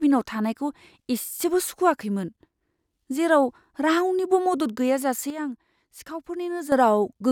केबिनआव थानायखौ एसेबो सुखुआखैमोन, जेराव रावनिबो मदद गैयाजासे आं सिखावफोरनि नोजोराव